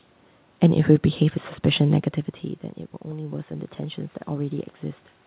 and if we behave with suspicion and negativity then IT will only worsen the tensions that already exist